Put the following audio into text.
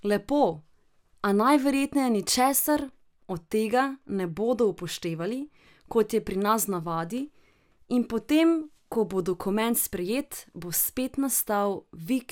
Lepo, a najverjetneje ničesar od tega ne bodo upoštevali, kot je pri nas v navadi, in potem ko bo dokument sprejet, bo spet nastal vik